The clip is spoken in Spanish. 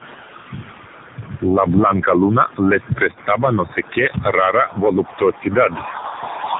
la blanca luna les prestaba no sé qué rara voluptuosidad.